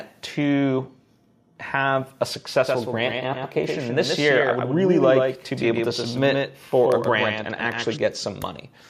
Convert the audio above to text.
to have a successful grant application this year. I would really like to be able to submit for a grant and actually get some money.